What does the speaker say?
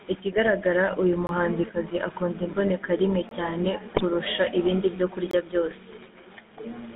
Ikigaragara, uyu muhanzikazi akunda imboneka rimwe cyane kurusha ibindi byo kurya byose !.